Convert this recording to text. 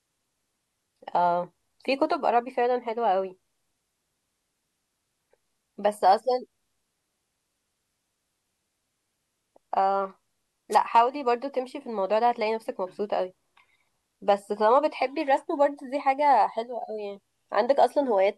اه في كتب عربي فعلا حلوة قوي بس اصلا اه لا حاولي برضو تمشي في الموضوع ده هتلاقي نفسك مبسوطة قوي بس طالما بتحبي الرسم برضو دي حاجة حلوة قوي يعني عندك اصلا هوايات